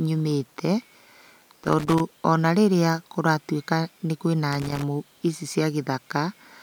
nyumĩte, tondũ ona rĩrĩa kũratuĩka kwĩna nyamũ ici cia gĩthaka,